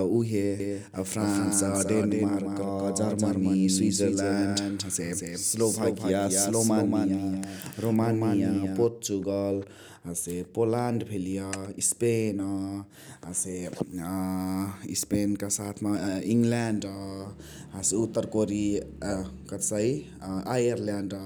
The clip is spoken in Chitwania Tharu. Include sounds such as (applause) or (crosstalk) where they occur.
उहे France, Denmark, Germany, Switzerland, हसे Slovakia, स्लोमानिया, (noise) रोमानिया, अ पोर्चुगल हसे पोल्यन्ड भेलिय (noise) स्पेन्, अ स्पेन क साथ मा इङल्यान्ड हसे उतर (unintelligible) आइर्ल्यन्द